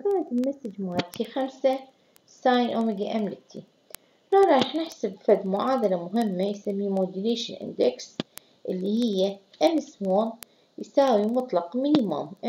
كانت المسج مالتي خمسة ساين أوميجا إم للتي هنا راح نحسب فد معادلة مهمة يسميه موديليشن إندكس اللي هي إم سمول يساوي مطلق مينيموم